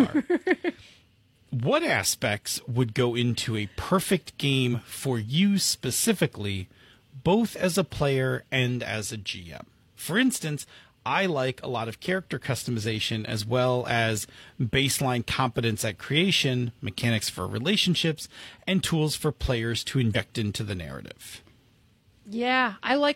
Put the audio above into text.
are. what aspects would go into a perfect game for you specifically, both as a player and as a GM? For instance, I like a lot of character customization as well as baseline competence at creation, mechanics for relationships, and tools for players to inject into the narrative. Yeah, I like